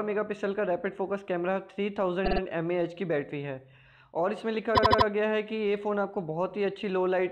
megapixel का rapid focus camera 3000 thousand की battery है और इसमें लिखा गया है कि ये फ़ोन आपको बहुत ही अच्छी लो लाइट